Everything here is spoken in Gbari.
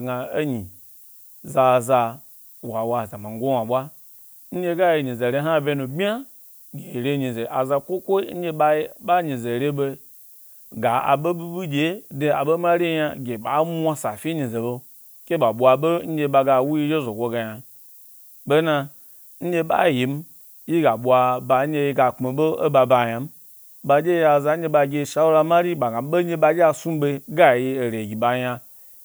gna enyi, za za wa wa aza mango wna ɓwa, nɗye ga yi nyize re hna ɓye nu ɓy ɓmya yi re nyize aza ko ko nɗye ɓa, ɓa nyize ra ɓe ga a ɓe ɓiɓi ɗye de aɓe mari yna gi ba mwasa fi enyize ɓe, ke ɓa ɓwa e ɓ nɗye ɓaga wuyi dye zogo ge yna. Ɓena, nɗye ɓa yim yi ga ɓwa ɓba nɗye yi ga kpmi ɓe e ɓa ba ynam. Ɓa ɗye yi aza nɗye, ɓa giyi shawura ari ɓagna ɓe nɗyo ɓa ɗye a-snu ɓe ga yi ere gi ɓba m yna